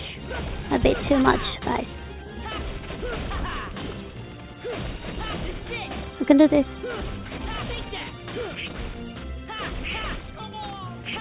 A bit too much, guys. I can do this.